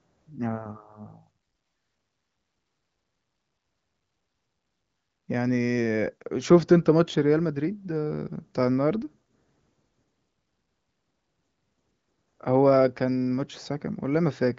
آه. يعني شفت انت ماتش ريال مدريد آه، بتاع النهارده هو كان ماتش الساعه كام والله ما فاكر